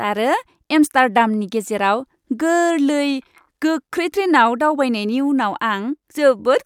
आरो एम्स्टार्डामनि गेजेराव गोरलै, गोख्रै ट्रेनआव दावबायनायनि उनाव आं जोबोद